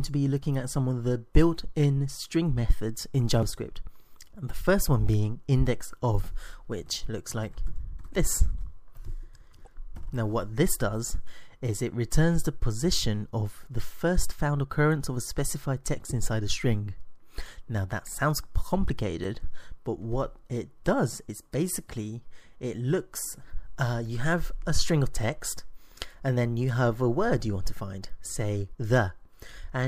to be looking at some of the built-in string methods in JavaScript. And the first one being index of, which looks like this. Now what this does is it returns the position of the first found occurrence of a specified text inside a string. Now that sounds complicated, but what it does is basically it looks, uh, you have a string of text and then you have a word you want to find, say the, and